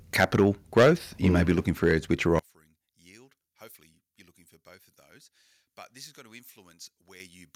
capital growth. You mm. may be looking for areas which are offering yield. Hopefully, you're looking for both of those. But this is going to influence where you